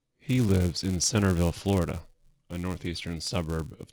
He lives in Centerville, Florida, a northeastern suburb of